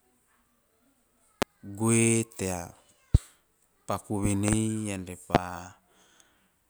soe tea paku venei ean re pa